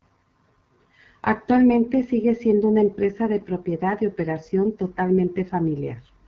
Actualmente sigue siendo una empresa de propiedad y operación totalmente familiar.